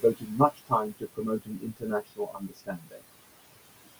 devoted much time to promoting international understanding.